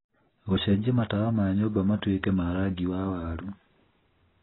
gũcenjia matawa ma nyũmba matuĩke ma rangi wa waru